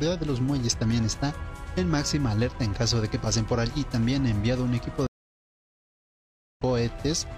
de los muelles también está en máxima alerta en caso de que pasen por allí. También he enviado un equipo lanzacohetes.